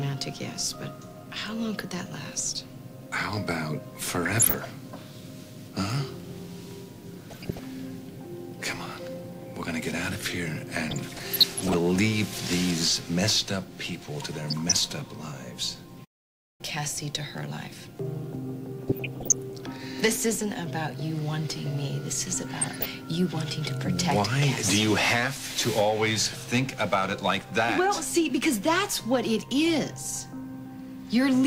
romantic, yes, but how long could that last? How about forever? Huh? Come on. We're going to get out of here and we'll leave these messed up people to their messed up lives. Cassie to her life. This isn't about you wanting me. This is about you wanting to protect Why Cassie. do you have to always think about it like that? Well, see, because that's what it is. You're